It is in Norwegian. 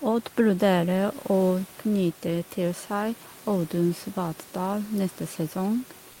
Odd vurderer å knytte til seg Audun Svartdal neste sesong.